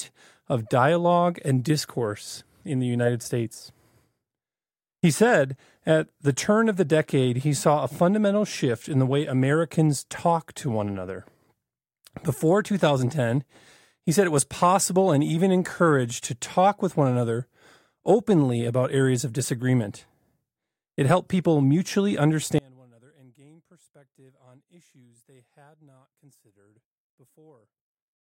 of dialogue and discourse in the United States. He said at the turn of the decade, he saw a fundamental shift in the way Americans talk to one another. Before 2010, he said it was possible and even encouraged to talk with one another openly about areas of disagreement. It helped people mutually understand one another and gain perspective on issues they had not considered before.